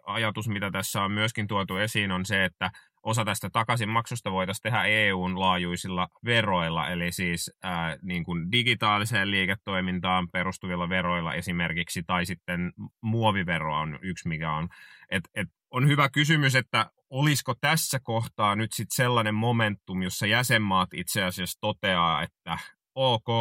ajatus, mitä tässä on myöskin tuotu esiin, on se, että osa tästä takaisinmaksusta voitaisiin tehdä EUn laajuisilla veroilla, eli siis ää, niin kuin digitaaliseen liiketoimintaan perustuvilla veroilla esimerkiksi, tai sitten muovivero on yksi, mikä on. Et, et on hyvä kysymys, että olisiko tässä kohtaa nyt sit sellainen momentum, jossa jäsenmaat itse asiassa toteaa, että ok,